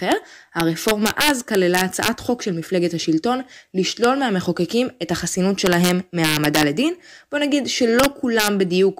אחר. הרפורמה אז כללה הצעת חוק של מפלגת השלטון לשלול מהמחוקקים את החסינות שלהם מהעמדה לדין. בוא נגיד שלא כולם בדיוק